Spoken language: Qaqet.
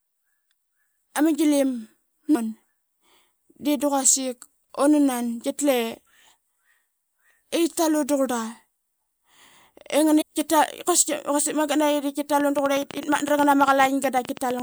vama gilim nun de murl quasik unanan qitle qi talun taqurla i ama qunasim nun. Quasik magat na qi ip qitalun taqaurla ida